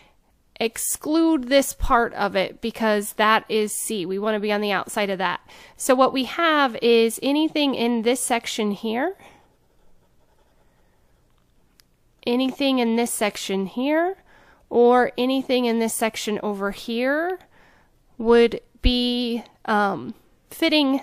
exclude this part of it because that is C. We want to be on the outside of that. So what we have is anything in this section here, anything in this section here, or anything in this section over here would be um, fitting